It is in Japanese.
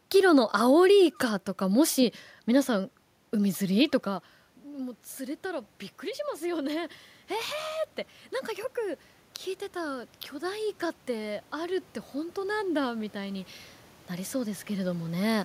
キロのアオリイカとかもし皆さん海釣りとかもう釣れたらびっくりしますよね。えーってなんかよく聞いてた巨大イカってあるって本当なんだみたいになりそうですけれどもね